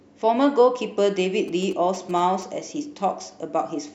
former goalkeeper David Lee all smiles as he's talks about his